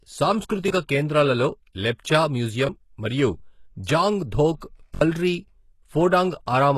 సాంస్కృతిక కేంద్రాలలో లెప్చా మ్యూజియం మరియు జాంగ్ ధోక్ పల్రి ఫోడాంగ్